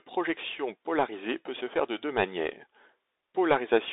projection polarisée peut se faire de deux manières: polarisation